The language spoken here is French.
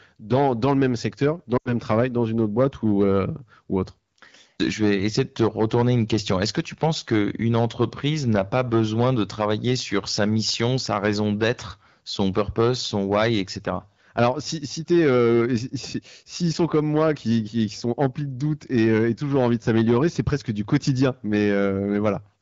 dans, le même secteur, dans même travail, dans une autre boîte ou, ou autre je vais essayer de te retourner une question. Est-ce que tu penses qu'une entreprise n'a pas besoin de travailler sur sa mission, sa raison d'être, son purpose, son why, etc. Alors, si, si t'es, euh, s'ils sont comme moi, qui, sont emplis de doutes euh, et, toujours envie de s'améliorer, c'est presque du quotidien. Mais, euh, mais, voilà.